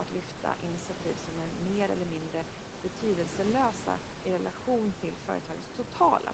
lyfta initiativ som är mer eller mindre betydelselösa i relation till företagets totala